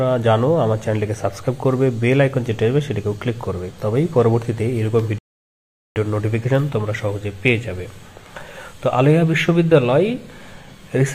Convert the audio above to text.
জানো আমার চ্যানেলটিকে সাবস্ক্রাইব করবে বেল আইকন যেটা আসবে সেটিকেও ক্লিক করবে তবেই পরবর্তীতে এরকম ভিডিওর নোটিফিকেশান তোমরা সহজে পেয়ে যাবে তো আলিয়া বিশ্ববিদ্যালয় রিসার্চ